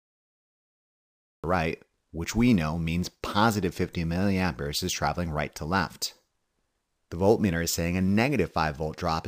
right, which we know means positive 50 milliamperes is traveling right to left. The voltmeter is saying a negative 5 volt drop